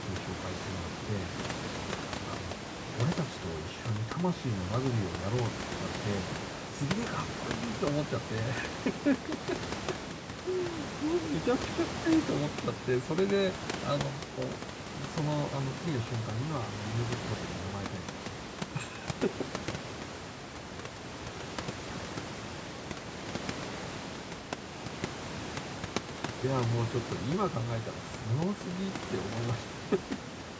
の紹介してもらって、あの、俺たちと一緒に魂のラグビーをやろうって言われて、すげえかっこいいと思っちゃって、むちゃくちゃかっこいいと思っちゃって、それで、あの、その、あの、次の瞬間には、あの、入部届に名前書いてました。いや、もうちょっと今考えたら素直すぎって思いました。